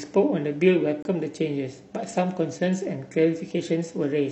spoke on the bill welcome the changes but some concerns and clarifications were raise